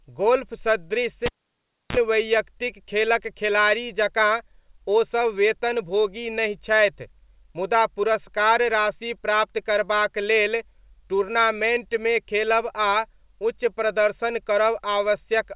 golf सदृश वैयक्तिक खेलक खेलाड़ी जकाँ ओ सब वेतनभोगी नहि छथि, मुदा पुरस्कार राशि प्राप्त करबाक लेल टूर्नामेण्टमे खेलब आ उच्च प्रदर्शन करब आवश्यक